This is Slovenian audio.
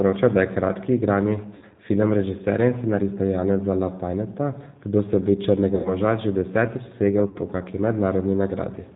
sporočajo, da je kratki igrani film režiserja in scenarista Janeza Lapajneta Kdo se boji črnega moža že desetič segel po kaki mednarodni nagradi.